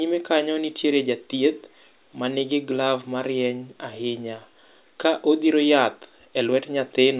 Enyime kanyo nitiere jathieth man gi gloves marieny ahinya ka odhiro yath e luet nyathino